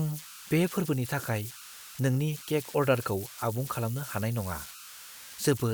बे फोर्बोनि थाखाय नोंनि केक अर्डारखौ आबुं खालामनो हानाय नङा। जोबोद